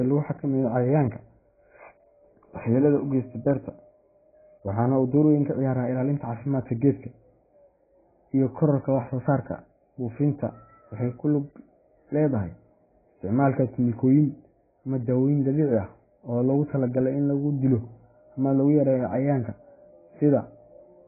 lagu xakameeyo cayayaanka waxyeellada u geysta beerta, waxaana uu door weyn ka ciyaaraa ilaalinta caafimaadka geedka iyo kororka wax soo saarka. Buufinta waxay ku lug leedahay isticmaalka kiimikooyin ama daawooyin dabiici ah oo loogu tala galay in lagu dilo ama lagu yareeyo cayayaanka sida